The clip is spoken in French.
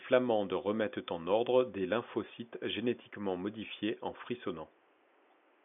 flamandes remettent en ordre des lymphocytes génétiquement modifiés en frissonnant.